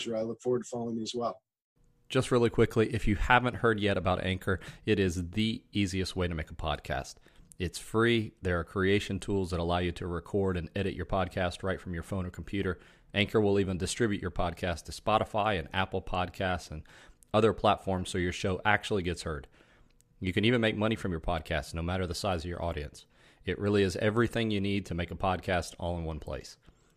I look forward to following you as well. Just really quickly, if you haven't heard yet about Anchor, it is the easiest way to make a podcast. It's free. There are creation tools that allow you to record and edit your podcast right from your phone or computer. Anchor will even distribute your podcast to Spotify and Apple Podcasts and other platforms so your show actually gets heard. You can even make money from your podcast, no matter the size of your audience. It really is everything you need to make a podcast all in one place.